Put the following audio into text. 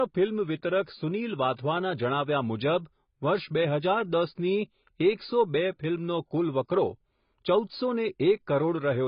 ફિલ્મવિતરક સુનિલ વાધવાના જણાવ્યા મુજબ, વર્ષ બે હજાર દસ ની એક સો બે ફિલ્મનો કુલ વકરો, ચૌદ સો ને એક કરોડ રહ્યો